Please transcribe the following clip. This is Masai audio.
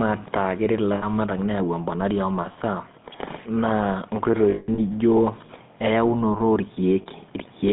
ata keret ilaramatak neyau emponari omasaa na nkoitoi nijo eyaunoto orkiek irkiek